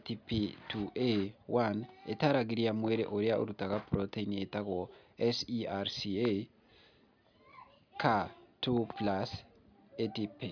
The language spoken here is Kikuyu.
ATP2A1 ĩtaaragĩria mwĩrĩ ũrĩa ũrutaga proteini ĩtagwo SERCA Ca2+) ATPase.